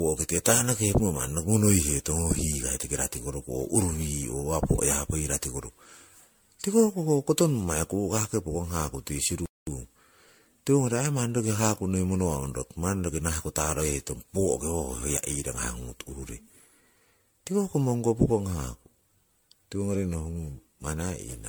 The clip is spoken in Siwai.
poo'kite tanoki pimo manni monoihetong ho hikai tiki rotikoroku oo uwa uruwii yii oo po'yapo yii ratikoroku, tiko hoko koto nommaiki kukahki ho pokong haku tii sirung. Tiwongori aii haku noi monowamoh nahku taroheiton poo'ko ho hiya irangah ngung urure. Tiko hoko mongko pokong haku, tiwogori nohungung manni aii